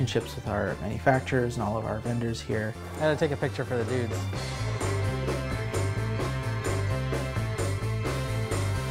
relationships with our manufacturers and all of our vendors here. I gotta take a picture for the dudes.